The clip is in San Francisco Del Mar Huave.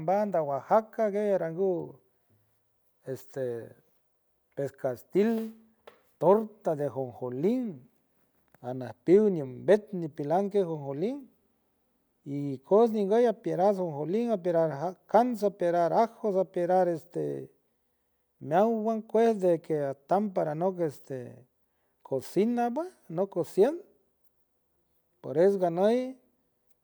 cambat andoc oaxaca guey arangu este pescatil torta de ajonjolin ajnajpiu ñinbiet nipilan que ajonjolin ñi ikoots nguy apierants ajonjolin, apierants kants, apierants ajo, apierant este meowan cuej de que atam paranoc este cocina pue no cocien por eso ganuy